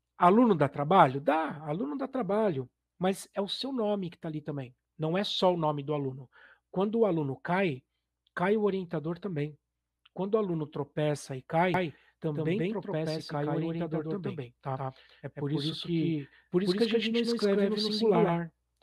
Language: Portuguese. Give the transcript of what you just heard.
aluno dá trabalho, dá, aluno dá trabalho mas é o seu nome que está ali também. Não é só o nome do aluno. Quando o aluno cai, cai o orientador também. Quando o aluno tropeça e cai, também tropeça e cai o orientador também, tá? É por isso que por isso que a gente não escreve no singular.